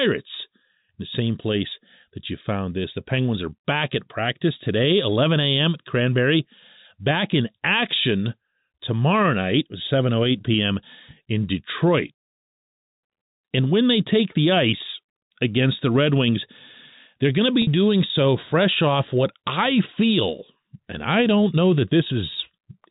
Pirates in the same place that you found this. The Penguins are back at practice today, 11 a.m. at Cranberry, back in action tomorrow night, 7.08 p.m. in Detroit. And when they take the ice against the Red Wings, they're going to be doing so fresh off what I feel, and I don't know that this is